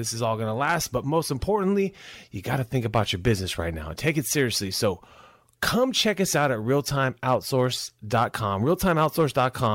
this is all going to last, but most importantly, you got to think about your business right now. and Take it seriously. So, come check us out at realtimeoutsource.com, realtimeoutsource.com,